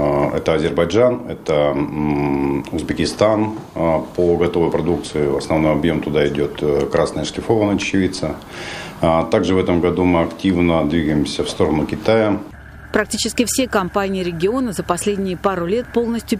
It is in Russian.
Э, это Азербайджан, это Узбекистан. Э, по готовой продукции основной объем туда идет э, красная шлифованная чечевица. Также в этом году мы активно двигаемся в сторону Китая. Практически все компании региона за последние пару лет полностью